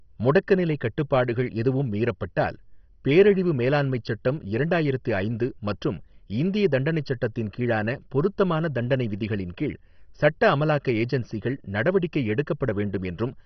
முடக்கநிலை கட்டுப்பாடுகள் எதுவும் மீறப்பட்டால், பேரழிவு மேலாண்மைச் சட்டம் இரண்டாயிரத்து ஐந்து மற்றும் இந்திய தண்டனைச் சட்டத்தின் கீழான பொருத்தமான தண்டனை விதிகளின் கீழ், சட்ட அமலாக்க ஏஜென்சிகள் நடவடிக்கை எடுக்கப்பட வேண்டும் என்றும்